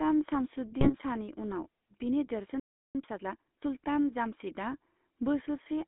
शामसुद्दीन शाहनि उनाव बिनि देरसिन फिसाज्ला सुल्तान जामशीदआ बोसोरसे